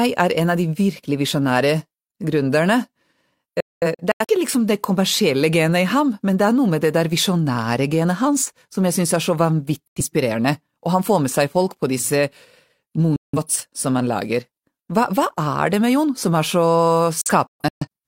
er en av de virkelig visjonære gründerne. Eh, det er ikke liksom det kommersielle genet i ham, men det er noe med det der visjonære genet hans som jeg synes er så vanvittig inspirerende, og han får med seg folk på disse moonshots som han lager. Hva, hva er det med Jon som er så skapende?